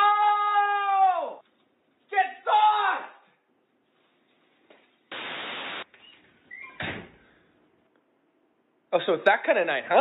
Oh, so it's that kind of night, huh?